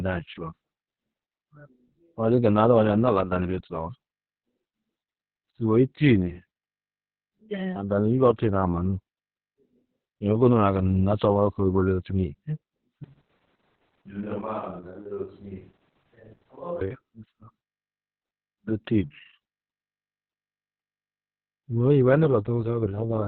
ni čûo odu gunna doo ni anna landa niriê tudogus. Sûgoi tîyi ni landa nîri loptiyinã mannu yunu gunurã gunna kôi toburo wôzortini yunu nur maarã gunna wôzortini čuriĩ du tîyi. Yunu yibenurdo togusoo gunna maana-ã